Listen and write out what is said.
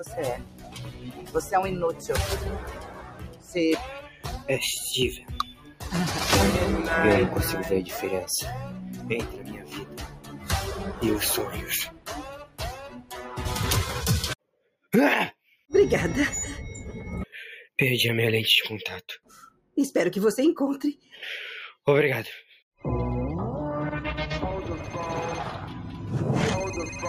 você é? Você é um inútil. Você. É Steven. Eu não consigo ver a diferença entre a minha vida e os sonhos. Obrigada. Perdi a minha lente de contato. Espero que você encontre. Obrigado.